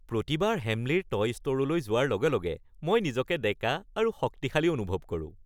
প্ৰতিবাৰ হেমলীৰ টয় ষ্ট’ৰলৈ যোৱাৰ লগে লগে মই নিজকে ডেকা আৰু শক্তিশালী অনুভৱ কৰোঁ!